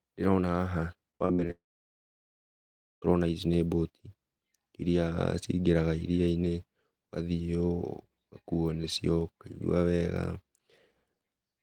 ndĩraona haha wambere tũrona ici nĩ boti irĩa cingĩraga iria-inĩ ũgathiĩ ũgakũo nĩcio ũkaigũa wega